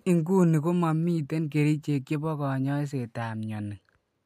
inguni komamiten kerichek chepo kanyaisetap mioni.